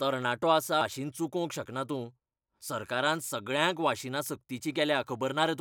तरणाटो आसा वाशीन चुकोवंक शकना तूं. सरकारान सगळ्यांक वाशिनां सक्तीचीं केल्यांत, खबर ना रे